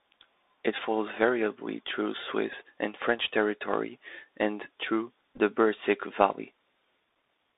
It flows variably through Swiss and French territory and through the Birsig Valley.